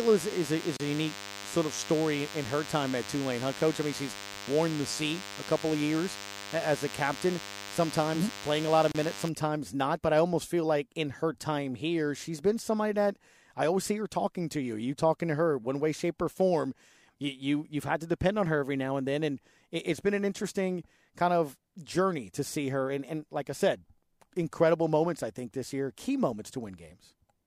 kayla is is a, is a unique sort of story in her time at Tulane, huh, Coach? I mean, she's worn the a couple of years as a captain, sometimes mm-hmm. playing a lot of minutes, sometimes not. But I almost feel like in her time here, she's been somebody that I always see her talking to you, you talking to her, one way, shape, or form. You, you you've had to depend on her every now and then, and it's been an interesting kind of journey to see her. And and like I said, incredible moments I think this year, key moments to win games.